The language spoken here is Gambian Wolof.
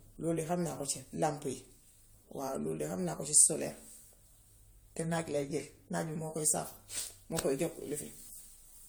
Lool de ham na ko si. Làmpu yi. Waaw lool de ham naa ko si solaire, te naaj lay jël, naaj wi moo koy sàrse, moo koy jox lëfin